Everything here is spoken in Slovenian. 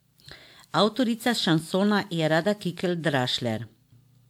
Avtorica šansona je Rada Kikelj Drašler.